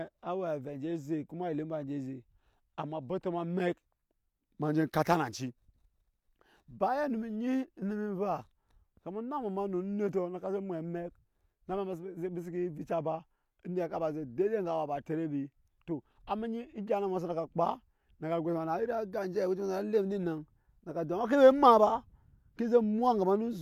a we avɛɛ anje zɛ kuma awe elimba anje zɛ amma botama amɛk ema en je kata nanci bayan enny enyi enum evaa kama ona ana no onet na ka ze mwe anak eme, amek embi se ke vica ba onɛɛ ka ba ze o dauda enga waa ka ba tere embi to eme nyi egya onaama ma sa na kpaa na ka gwai sa ma na iri agaa anje awɛi sa na lɛn clen nan na jama eme ke we emaa ba emake muk ange ma no